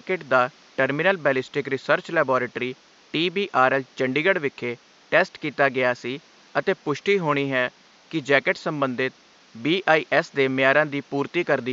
jacket ਦਾ terminal ballistic research laboratory TBRL, Chandigarh ਵਿਖੇ test ਕੀਤਾ ਗਿਆ ਸੀ ਅਤੇ ਪੁਸ਼ਟੀ ਹੋਣੀ ਹੈ ਕਿ ਜੈਕੇਟ ਸੰਬੰਧਿਤ ਬੀਆਈਐਸ ਦੇ ਮਿਆਰਾਂ ਦੀ ਪੂਰਤੀ ਕਰਦੀ